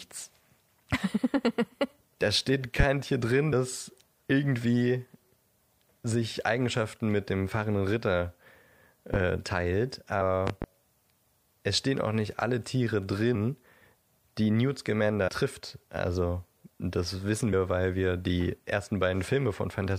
nichts. da steht kein Tier drin, das irgendwie sich Eigenschaften mit dem fahrenden Ritter äh, teilt, aber es stehen auch nicht alle Tiere drin, die Newt Scamander trifft. Also das wissen wir, weil wir die ersten beiden Filme von Fantastische